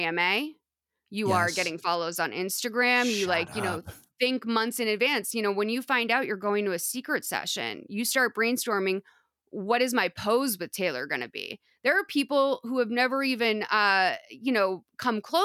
AMA. You yes. are getting follows on Instagram. Shut you like, you know, think months in advance. You know, when you find out you're going to a secret session, you start brainstorming what is my pose with Taylor going to be? There are people who have never even, uh, you know, come close